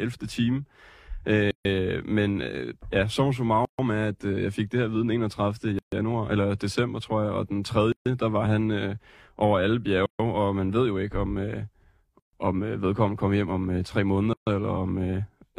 11. time. Øh, men øh, ja, som så meget med, at øh, jeg fik det her viden 31. januar, eller december, tror jeg, og den 3. der var han øh, over alle bjerge, og man ved jo ikke, om, øh, om øh, vedkommende kom hjem om øh, tre måneder, eller om, øh,